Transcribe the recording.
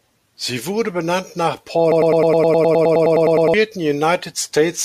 Sie wurde benannt nach Paul vierten United States